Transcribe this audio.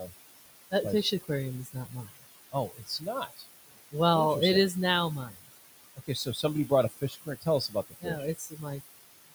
the? That place? fish aquarium is not mine. Oh, it's not. No. Well, it is now mine. Okay, so somebody brought a fish aquarium. Tell us about the fish. No, it's my